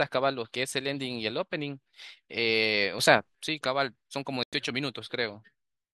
cabal lo que es el ending y el opening, eh, o sea, sí, cabal, son como 18 minutos, creo.